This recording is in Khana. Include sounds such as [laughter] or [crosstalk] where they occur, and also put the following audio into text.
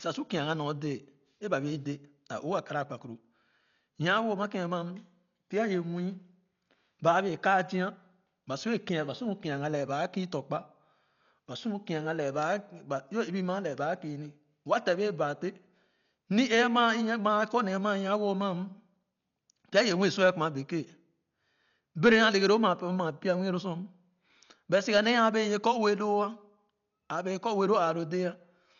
a o a kara akpakpuru nwa wo amaken pya yii nwii ba abee kaa zii ba sua kii su mu kia ga lɛɛ ba a kin tɔ̃kpa ba su mu kia ga lɛɛ ba ba si wɛɛ ibi maa lɛɛ ba a kiimi wate bee baa téh mi-ee ama [hesitation] ma kɔ nee a nwawo ame pya yɛ mii e sua kuma bekee bɛrɛ naa le-ghe loo inaa pya nwii lu sua but siga nee a bee yɛ kɔ ue loo a bee ye kɔ ue loo aaloo dee